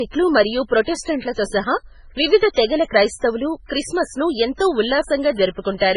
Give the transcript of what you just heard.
మరియు ప్రొటెస్టెంట్లతో సహా వివిధ తెగల క్రైస్తవులు క్రిస్మస్ను ఎంతో ఉల్లాసంగా జరుపుకుంటారు.